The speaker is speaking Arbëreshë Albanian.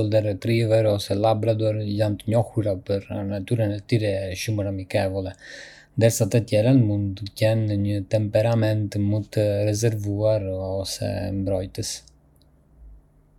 Golden Retriever ose Labrador, janë të njohura për natyrën e tyre shumër amichevole, ndërsa të tjera mund të kenë një temperament më të rezervuar ose mbrojtës.